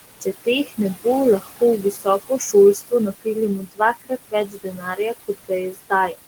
Če teh ne bo, lahko v visoko šolstvo napeljemo dvakrat več denarja, kot ga je zdaj, a